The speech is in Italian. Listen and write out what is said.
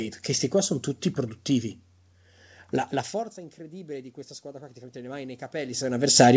Che questi qua sono tutti produttivi. La, la, forza incredibile di questa squadra qua che ti mette le mani nei capelli se è un avversario